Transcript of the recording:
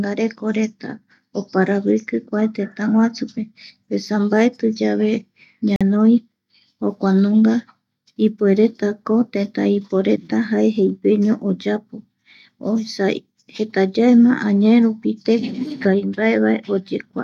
tetangarekoreta oparaviki kua teta guasupeva esa mbaetiyave ñanoi jokua nunga ipueretako teta iporeta jae jeigueño oyapo esa jetayaema añae rupi teko ikavimbaevae oyekua